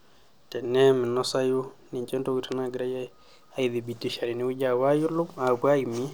,ninye ntokiting nagirae aithibitisha, apuo ayiolou ,apuo aimie